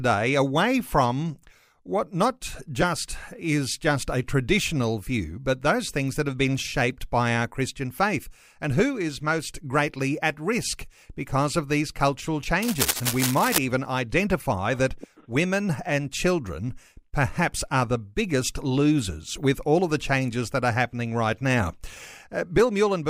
today away from what not just is just a traditional view, but those things that have been shaped by our Christian faith, and who is most greatly at risk because of these cultural changes. And we might even identify that women and children perhaps are the biggest losers with all of the changes that are happening right now. Uh, Bill Muehlenberg